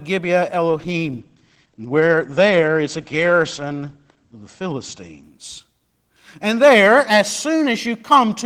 Gibeah Elohim, where there is a garrison of the Philistines. And there, as soon as you come to